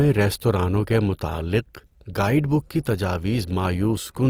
میں ریستورانوں کے متعلق گائیڈ بک کی تجاویز مایوس کن